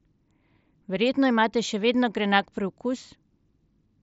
Verjetno imate še vedno grenak priokus?